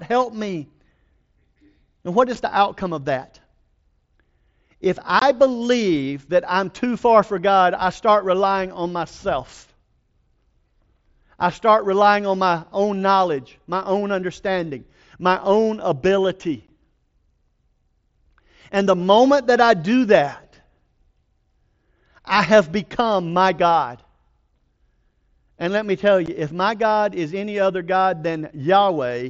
help me. And what is the outcome of that? If I believe that I'm too far for God, I start relying on myself. I start relying on my own knowledge, my own understanding, my own ability. And the moment that I do that, I have become my God. And let me tell you, if my God is any other God than Yahweh,